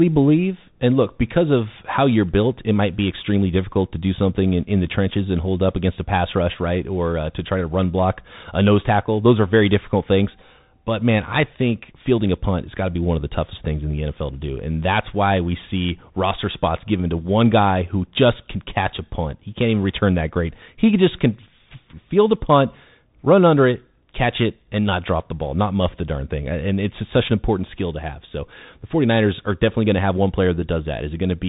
believe, and look, because of how you're built, it might be extremely difficult to do something in, in the trenches and hold up against a pass rush, right? Or uh, to try to run block a nose tackle. Those are very difficult things. But man, I think fielding a punt has got to be one of the toughest things in the NFL to do. And that's why we see roster spots given to one guy who just can catch a punt. He can't even return that great. He can just can field a punt, run under it, catch it and not drop the ball, not muff the darn thing. And it's such an important skill to have. So the 49ers are definitely going to have one player that does that. Is it going to